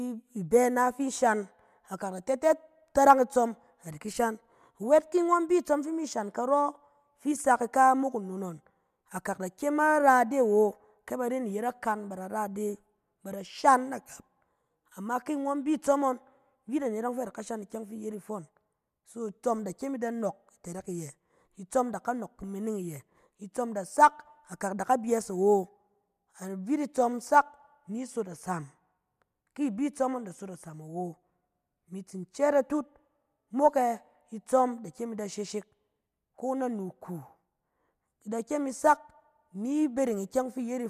i bɛ na fi shan, akak da tɛ tɛ tarang itsɔm a da ki shan. Wɛt ki ngɔn bi tsɔm fi i mi shan karɔ, i sak ika mok nnon ngɔn, akak da kyem a ra ide wo, ke ba ren i yet akan ba da ra ide, ba da shan na gap. Ama ki ngɔn bi tsɔm ɔng, vit anet fɛ a da ka shan ikƴeng fi i yet ifuu. So, itsɔm da kyem i da nɔɔk itɛrɛk iyɛ, itsɔm da ka nɔɔk kamining iyɛ, itsɔm da sak akak da ka byɛɛs awo. Avit itsɔm sak ni sot asam, ki bi tsɔm ɔng da sot asam awo. Imi tsi cɛɛt atut, mok ɛ, itsɔm da kyem i da sheshek, ko nanu ku, i da kyem i sak ni bereng ikyɛng fi i yit